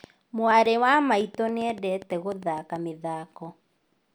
Mwarĩ wa maitũ nĩendete gũthaka mĩthako